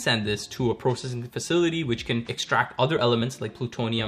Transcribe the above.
send this to a processing facility, which can extract other elements like plutonium